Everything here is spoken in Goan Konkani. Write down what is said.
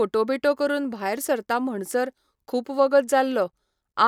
फोटो बिटो करून भायर सरता म्हणसर खूब वगत जाल्लो,